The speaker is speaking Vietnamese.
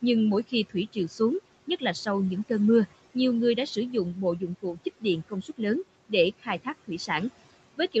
nhưng mỗi khi thủy triều xuống, nhất là sau những cơn mưa, nhiều người đã sử dụng bộ dụng cụ chích điện công suất lớn để khai thác thủy sản. Với kiểu